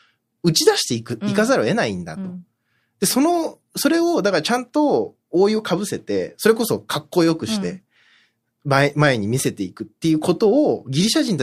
打ち出していく、いかざるを得ないんだと。でそのそれをだからちゃんと覆いをかぶせてそれこそかっこよくして前,、前に見せていくっていうことをギリシャ人た